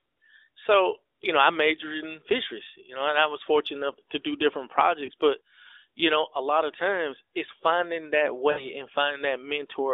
So, you know, I majored in fisheries, you know, and I was fortunate enough to do different projects, but you know, a lot of times it's finding that way and finding that mentor